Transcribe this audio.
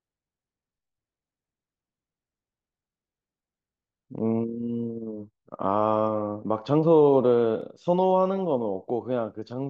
음, 아, 막 장소를 선호하는 건 없고, 그냥 그